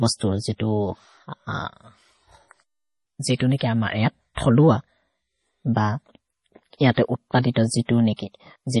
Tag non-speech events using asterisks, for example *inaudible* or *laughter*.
बस्तुर्, जितु *hesitation* नेगि अमर् यत् थलुअ ब यते उत्पतित जितु नेगि जितु